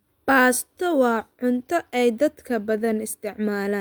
Baasto waa cunto ay dadka badan isticmaalaan.